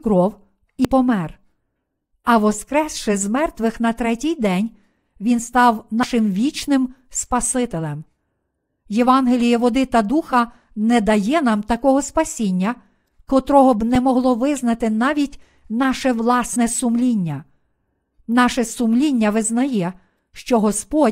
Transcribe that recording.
кров і помер. А воскресши з мертвих на третій день, Він став нашим вічним Спасителем. Євангеліє води та духа не дає нам такого спасіння, котрого б не могло визнати навіть наше власне сумління. Наше сумління визнає що Господь